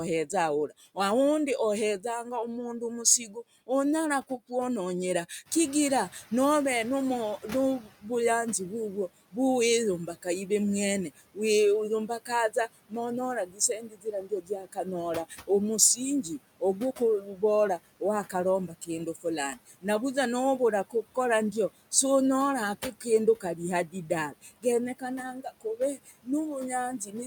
woheza hura, ahundi ohezanga mundu umusigo unyara kukwononyera. Kigira nove nuvuyanzi vuvwo vwiyumbaka ive umwene wiyumbakaza monyoraza zisendi zira ndio ziakanyora umusinji gwokovora wakaromba ikindu fulani. Navuza nuvura kokora ndio si unyora kindu kari hadi dave. Genyekananga love nuvuyanzi